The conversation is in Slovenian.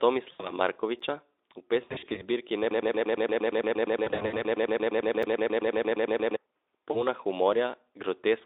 Tomislava Markovića v pesniški zbirki polna humorja, groteske